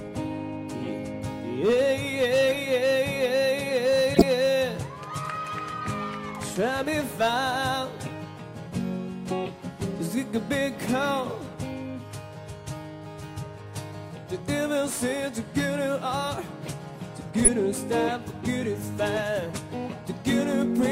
Try me if I a big The evil sin, the good art, the good step, the good fan, the good